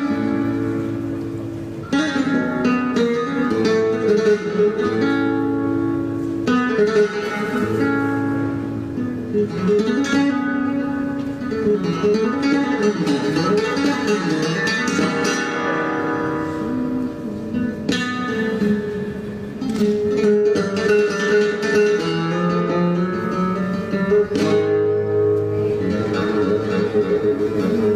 Thank you.